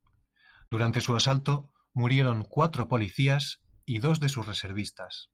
Durante su asalto murieron cuatro policías y dos de sus reservistas.